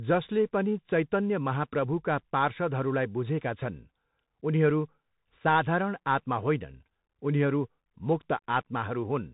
जसले पनि चैतन्य महाप्रभुका पार्षदहरूलाई बुझेका छन् उनीहरू साधारण आत्मा होइनन्.उनीहरू मुक्त आत्माहरू हुन्।